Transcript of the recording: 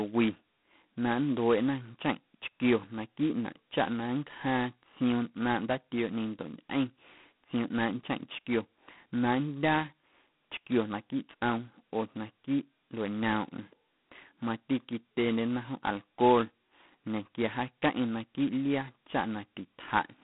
wi na nntueeꞌnaꞌ ncheⁿꞌ chquio naquiiꞌnaꞌ chaꞌ na nncjaaⁿ tsioom ꞌnaaⁿꞌ ndaatiooꞌñeeⁿ ndoꞌ ñꞌeⁿ tsioom ꞌnaaⁿꞌ ncheⁿꞌ chquio na nndyaa chquio naquiiꞌ tsꞌoom oo naquiiꞌ lueꞌñoomꞌm, mati quityeendyena jom alcohol ñenquia jaaqueⁿꞌeⁿ naquiiꞌ liaa chaꞌ na titjaꞌ